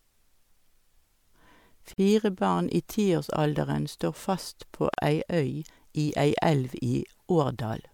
Fire barn i tiårsalderen står fast på ei øy i ei elv i Årdal.